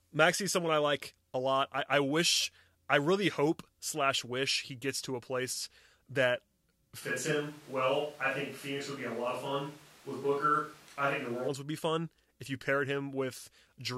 Maxey's someone I like a lot. I, I wish, I really hope slash wish he gets to a place that fits him well. I think Phoenix would be a lot of fun with Booker. I think New Orleans would be fun. If you paired him with Jrue